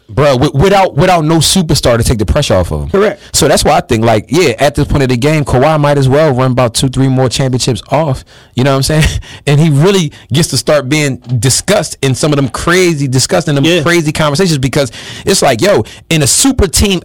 bro. without without no superstar to take the pressure off of him. Correct. So that's why I think like yeah, at this point of the game, Kawhi might as well run about two, three more championships off. You know what I'm saying? And he really gets to start being discussed in some of them crazy, discussing them yeah. crazy conversations because it's like yo, in a super team